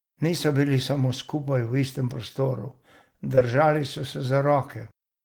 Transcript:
Niso bili samo skupaj v istem prostoru, držali so se za roke.